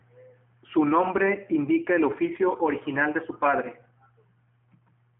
Su sobrenombre indica el oficio original de su padre.